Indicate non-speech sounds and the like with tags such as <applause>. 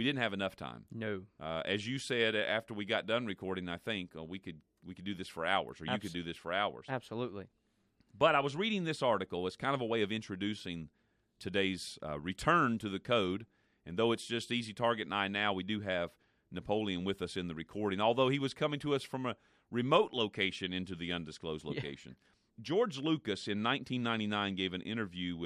didn't have enough time. No. Uh, as you said uh, after we got done recording, I think uh, we could we could do this for hours, or Absol- you could do this for hours. Absolutely. But I was reading this article as kind of a way of introducing today's uh, return to the code. And though it's just Easy Target and I now, we do have Napoleon with us in the recording, although he was coming to us from a remote location into the undisclosed <laughs> location. Yeah. George Lucas in 1999 gave an interview